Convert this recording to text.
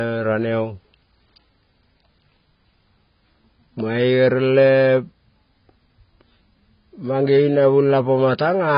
abe bankelon mane gere le mangeon nai bolela tana,